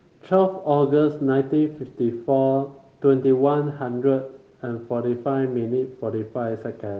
twelve August nineteen fifty four twenty One Hundred and forty five minute forty five second